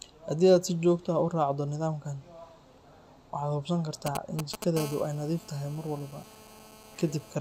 Haddii aad si joogto ah u raacdo nidaamkan, waxaad hubsan kartaa in jikadaadu ay nadiif tahay mar walba kadib